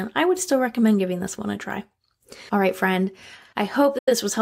I would still recommend giving this one a try. All right, friend. I hope that this was